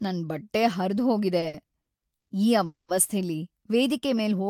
ನನ್ ಬಟ್ಟೆ ಹರ್ದ್‌ಹೋಗಿದೆ. ಈ ಅವಸ್ಥೆಲಿ ವೇದಿಕೆ ಮೇಲ್